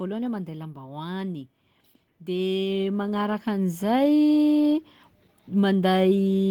vôlohany aho manday lambahoany, de magnarakan'izay manday